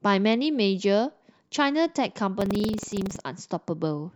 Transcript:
by many measure China tech company seems unstoppable